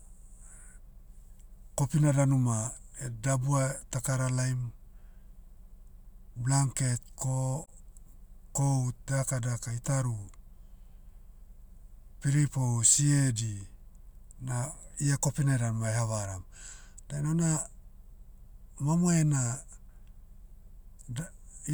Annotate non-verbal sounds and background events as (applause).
(hesitation) kopina danu ma, (hesitation) dabua takara laim, blanket, ko- coat daka daka itaru, piripou siedi, na ia kopina dan ma ehavaram. Dainai na, mamoe na, da-